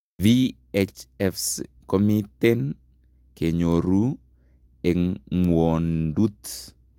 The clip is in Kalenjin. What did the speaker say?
VHFs komiten kenyoruu eng' ngwondut